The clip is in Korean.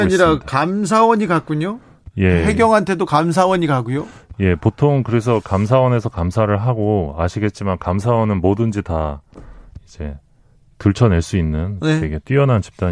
아니라 있습니다. 감사원이 갔군요. 예. 해경한테도 감사원이 가고요. 예, 보통 그래서 감사원에서 감사를 하고 아시겠지만 감사원은 뭐든지 다 이제 들춰낼 수 있는 네. 되게 뛰어난